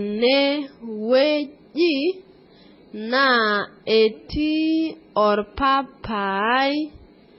tenewueji naa etii orpapai